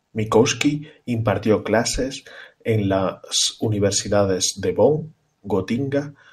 Minkowski impartió clases en las universidades de Bonn, Gotinga,